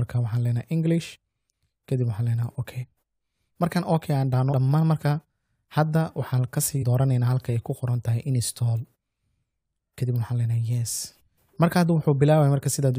marka waxaan leenaha english kadib waxaan leenaha okay markaan okay aan dhahno dhammaan marka hadda waxaan kasii dooranaynaa halka ay ku qoran tahay install kadib waxaan leenaha yes marka hadda wuxuu bilaabaya marka sidaad